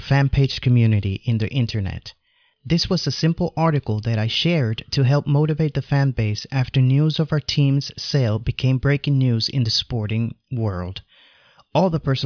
fan page community in the internet. This was a simple article that I shared to help motivate the fan base after news of our team's sale became breaking news in the sporting world. All the personal